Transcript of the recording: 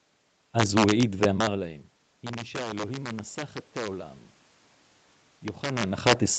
אז הוא העיד ואמר להם, הנה שהאלוהים הנסחת את העולם. יוחנן 1.29,